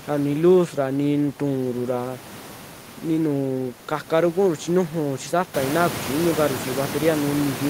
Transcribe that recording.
xaani luz ra ni nituunru ra, ni nu'uu kakaru kuuru chinuju, chii sata inaa kuchiñuakaru chii bateria nuni tii